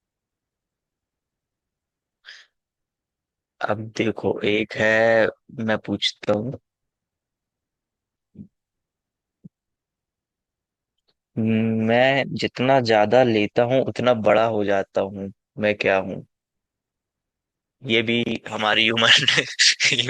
अब देखो एक है मैं पूछता हूँ हम्म, मैं जितना ज्यादा लेता हूँ उतना बड़ा हो जाता हूँ मैं क्या हूँ ये भी हमारी ह्यूमन